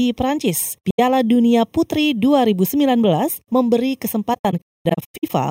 Prancis. Piala Dunia Putri 2019 memberi kesempatan kepada FIFA